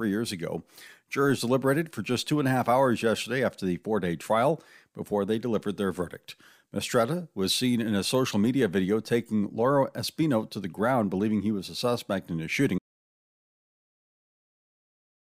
years ago. Jurors deliberated for just two and a half hours yesterday after the four day trial before they delivered their verdict. Mistretta was seen in a social media video taking Lauro Espino to the ground, believing he was a suspect in a shooting.